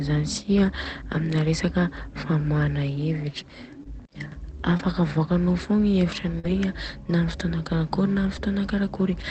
zany si amina resaka famohana hevitra. Afaka avoaka nô fogna i hevitra ano igny an na amin'ny fotoana karakory na karakory,